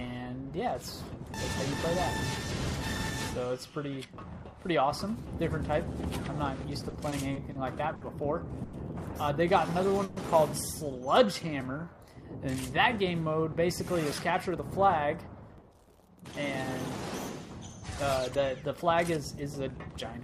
And yeah, that's how you play that so it's pretty pretty awesome. Different type. I'm not used to playing anything like that before. Uh, they got another one called Sludgehammer, and that game mode basically is capture the flag, and uh, the the flag is is a giant